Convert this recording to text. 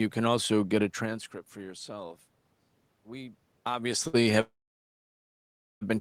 You can also get a transcript for yourself. We obviously have been